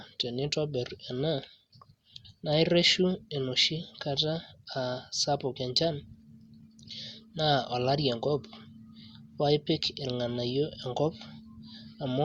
tenintobir ena, naa ireshu enoshi kata aa sapuk enchan, paa ipik irnganayio enko amu